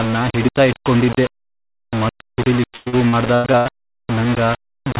ನಾ ಹಿಡಿತ ಇಟ್ಕೊಂಡಿದ್ದೆ ಮತ್ ಕುಡಿಲಿಕ್ಕಿ ಸುರು ಮಾಡ್ದಾಗ ನಂಗ